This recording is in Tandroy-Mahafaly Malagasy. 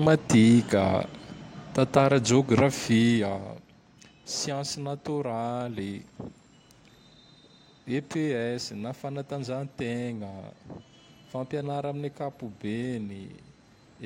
Matematika, Tatara Geografia, Siansy Natoraly, E.P.S na fanatanjategna, Fampianara am ankapobeny,